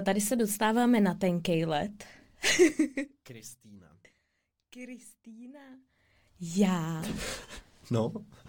tady se dostáváme na ten let. Kristýna. Kristýna? Já. No.